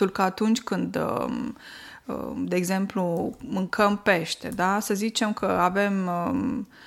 că atunci când uh, de exemplu, mâncăm pește, da? Să zicem că avem um,